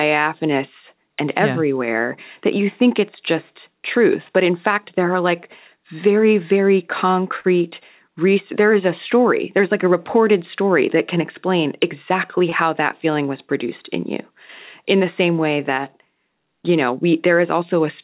diaphanous and everywhere yeah. that you think it's just truth, but in fact there are like very very concrete there is a story. There's like a reported story that can explain exactly how that feeling was produced in you. In the same way that you know, we there is also a